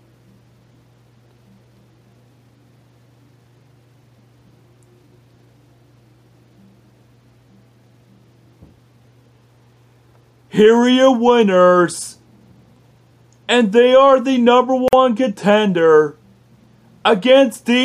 Here are your winners and they are the number one contender against D